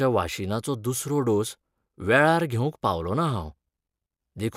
वाशिनाचो दुसरो डोस वेळार घेवंक पावलोंना हांव. देखून